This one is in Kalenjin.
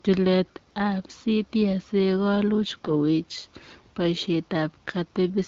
Tileet ap CTSA koluuch kowech poisietap Katepisin